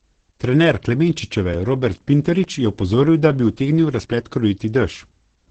Trener Klemenčičeve Robert Pintarič je opozoril, da bi utegnil razplet krojiti dež.